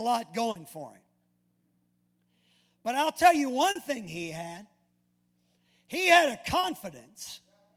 lot going for him. But I'll tell you one thing he had he had a confidence